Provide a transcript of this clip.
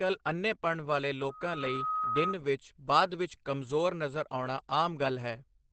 ਅੰਨ੍ਹੇਪਣ ਵਾਲੇ ਲੋਕਾਂ ਲਈ ਦਿਨ ਵਿੱਚ ਬਾਅਦ ਵਿੱਚ ਕਮਜ਼ੋਰ ਨਜ਼ਰ ਆਉਣਾ ਆਮ ਗੱਲ ਹੈ।